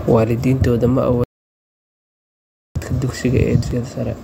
Waalidiintooda ma awoodaan kharashka dugsiga ee dugsiga sare.